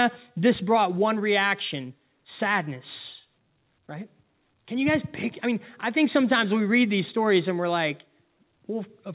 this brought one reaction sadness, right? Can you guys pick? I mean, I think sometimes we read these stories and we're like, well, of